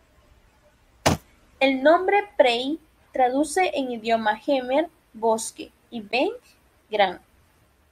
El nombre ""Prey"" traduce en Idioma jemer "Bosque" y ""Veng"", "Gran".